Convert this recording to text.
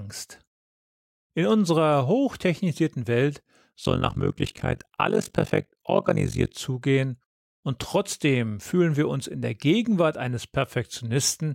Angst? In unserer hochtechnisierten Welt soll nach Möglichkeit alles perfekt organisiert zugehen und trotzdem fühlen wir uns in der Gegenwart eines Perfektionisten